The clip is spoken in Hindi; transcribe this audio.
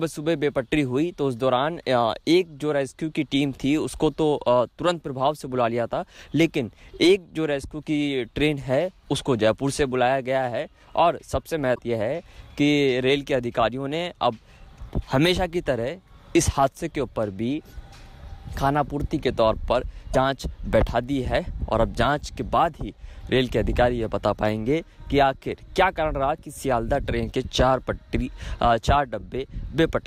सुबह बेपटरी हुई तो उस दौरान एक जो रेस्क्यू की टीम थी उसको तो तुरंत प्रभाव से बुला लिया था लेकिन एक जो रेस्क्यू की ट्रेन है उसको जयपुर से बुलाया गया है और सबसे महत्वपूर्ण बात यह है कि रेल के अधिकारियों ने अब हमेशा की तरह इस हादसे के ऊपर भी खानापूर्ति के तौर पर जांच बैठा दी है और अब जांच के बाद ही रेल के अधिकारी यह बता पाएंगे कि आखिर क्या कारण रहा कि सियालदा ट्रेन के चार पटरी चार डब्बे बेपटरी